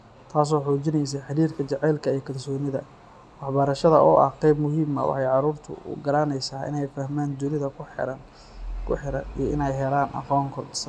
tasoo xojineyso xirirka jecelka ee kalsonida waxbarashada oo ah qeyb muhim ah 00 caruurta uogalaneyso iney fahmaan dunida kuxiran iney helaan aqon kordisan